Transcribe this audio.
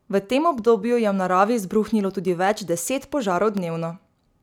V tem obdobju je v naravi izbruhnilo tudi več deset požarov dnevno.